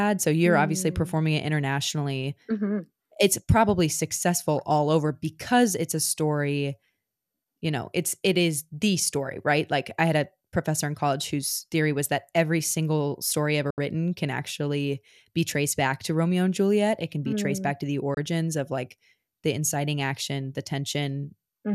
had. So you're mm obviously performing it internationally. Mm-hmm. It's probably successful all over because it's a story, you know, it's it is the story, right? Like I had a professor in college whose theory was that every single story ever written can actually be traced back to Romeo and Juliet. It can be mm traced back to the origins of like the inciting action, the tension, mm-hmm.